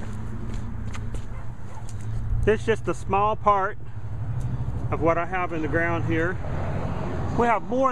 This is just a small part of what I have in the ground here. We have more